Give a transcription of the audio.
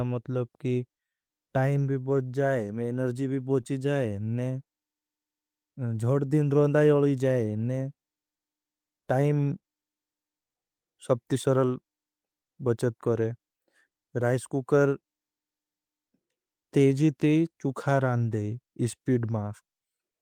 मतलब की टाइम भी बच जाए। एनर्जी भी बची जाए। जहड दिन रोंदा यालोई जाए। टाइम सब्प्ति सरल बचत करें। राइस कुकर तेजी ते चुखा रान दे। स्पीड मा।